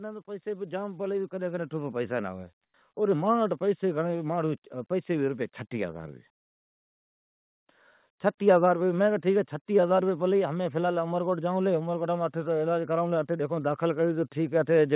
کڈھن پئسی بھ جام پلی ھوی، ائین کڈھن کو ھوی۔ او ڈن ماٹھ پئسی ھوی رپئی چھٹیھ ھزاررپیی پلی ھوی امین کیلی ٹھک ھی رپیی چھٹے ھزار رپئی پلی ھی ۔ ھمئین فلال عمرکوٹ جائو لی ،پچھی اٹھے علاج کرائون لی۔ اٹھی داخل کری لی تو ٹھیک ھے،